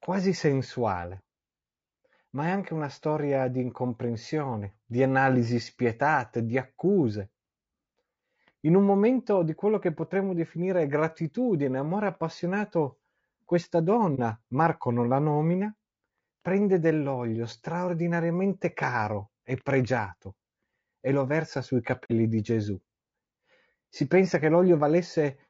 quasi sensuale, ma è anche una storia di incomprensione, di analisi spietate, di accuse. In un momento di quello che potremmo definire gratitudine, amore appassionato, questa donna, Marco non la nomina, prende dell'olio straordinariamente caro e pregiato e lo versa sui capelli di Gesù. Si pensa che l'olio valesse